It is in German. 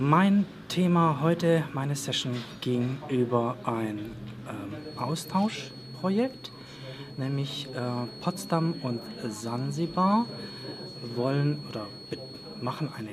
Mein Thema heute, meine Session ging über ein ähm, Austauschprojekt, nämlich äh, Potsdam und Sansibar wollen oder machen eine